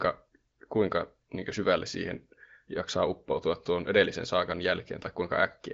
kuinka, kuinka niin kuin syvälle siihen jaksaa uppoutua tuon edellisen saakan jälkeen tai kuinka äkkiä,